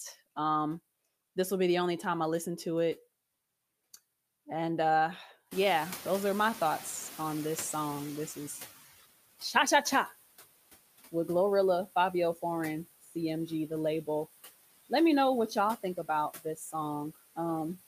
Um, this will be the only time I listen to it, and uh, yeah, those are my thoughts on this song. This is Cha Cha Cha with Glorilla, Fivio Foreign, CMG, the label. Let me know what y'all think about this song. Um,